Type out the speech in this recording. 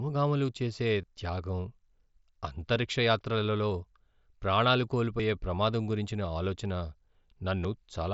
వ్యోమగాములు చేసే త్యాగం, అంతరిక్ష యాత్రలలో ప్రాణాలు కోల్పోయే ప్రమాదం గురించిన ఆలోచన నన్ను చాలా